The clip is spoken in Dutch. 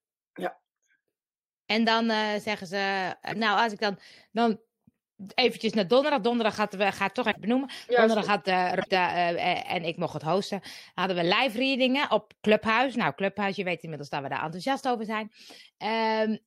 Ja. En dan eh, zeggen ze, eh, nou, als ik dan, dan eventjes naar donderdag. Donderdag gaat, we gaat toch benoemen. donderdag had eh, Rosita en ik mocht het hosten. Hadden we live readingen op Clubhuis. Nou, Clubhuis, je weet inmiddels dat we daar enthousiast over zijn. Ehm,